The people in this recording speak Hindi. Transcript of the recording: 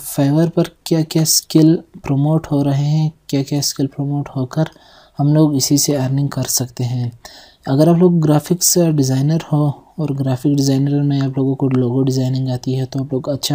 फाइवर पर क्या क्या स्किल प्रमोट हो रहे हैं क्या क्या स्किल प्रमोट होकर हम लोग इसी से अर्निंग कर सकते हैं अगर आप लोग ग्राफिक्स डिज़ाइनर हो और ग्राफिक डिज़ाइनर में आप लोगों को लोगो डिज़ाइनिंग आती है तो आप लोग अच्छा